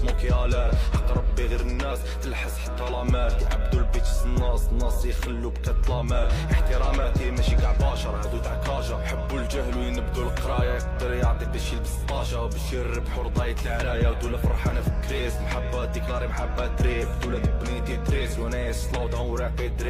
تسموك يا حق ربي غير الناس تلحس حتى لا مال عبدو البيتش الناس الناس يخلو بك لا احتراماتي ماشي كاع باشر هادو تاع كاجا حبو الجهل وينبدو القراية يقدر يعطي باش يلبس طاشا باش يربحو رضاية العراية دولا فرحانة في كريس محبة ديكلاري محبة تريب دولا دبنيتي تريس وانا داون وراقي دريب